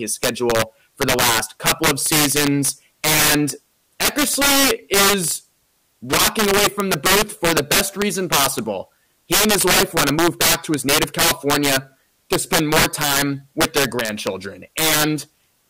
his schedule for the last couple of seasons. And Eckersley is walking away from the booth for the best reason possible. He and his wife want to move back to his native California to spend more time with their grandchildren. And